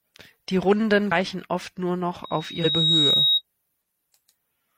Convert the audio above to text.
Die runden erreichen oft nur noch auf ihre halbe Höhe.